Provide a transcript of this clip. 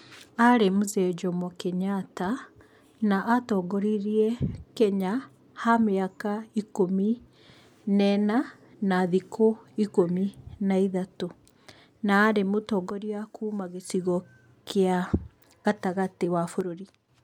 Arĩ Mzee Jomo Kenyatta, na atongoririe Kenya ha mĩaka ikũmi na ĩna na thikũ ikũmi na ithatũ. Na arĩ mũtongoria kuuma gĩcigo gĩa gatagatĩ wa bũrũri.